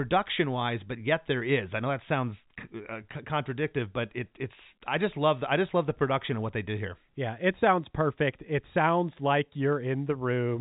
production wise, but yet there is. I know that sounds c- uh, c- contradictory, but it, it's I just love the, I just love the production and what they did here. Yeah, it sounds perfect. It sounds like you're in the room